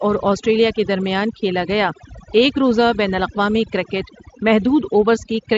اور آسٹریلیا کے درمیان کھیلا گیا ایک روزہ بین الاقوامی کرکٹ محدود اوورز کی